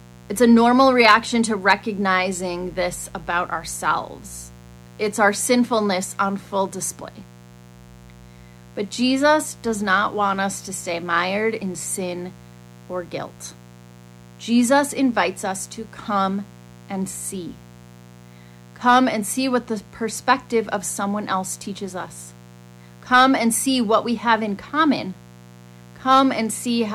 It's a normal reaction to recognizing this about ourselves. It's our sinfulness on full display. But Jesus does not want us to stay mired in sin or guilt. Jesus invites us to come and see. Come and see what the perspective of someone else teaches us. Come and see what we have in common. Come and see how